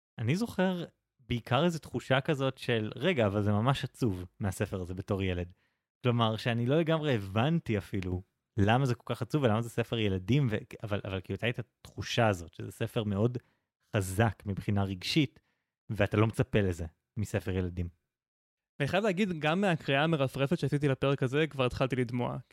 אני זוכר בעיקר איזו תחושה כזאת של, רגע, אבל זה ממש עצוב מהספר הזה בתור ילד. כלומר, שאני לא לגמרי הבנתי אפילו למה זה כל כך עצוב ולמה זה ספר ילדים, ו... אבל, אבל כאילו הייתה את התחושה הזאת, שזה ספר מאוד חזק מבחינה רגשית, ואתה לא מצפה לזה מספר ילדים. אני חייב להגיד, גם מהקריאה המרפרפת שעשיתי לפרק הזה, כבר התחלתי לדמוע.